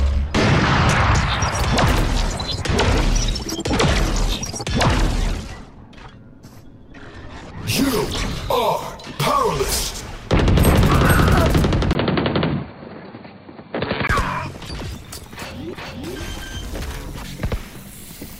You are powerless!